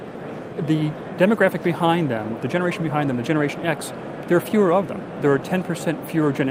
the demographic behind them, the generation behind them, the Generation X, there are fewer of them. There are 10% fewer Gen